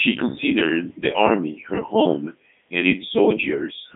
She considered the army her home and its soldiers her